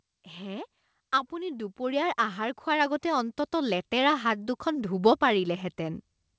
হে! আপুনি দুপৰীয়াৰ আহাৰ খোৱাৰ আগতে অন্ততঃ লেতেৰা হাত দুখন ধুব পাৰিলেহেঁতেন।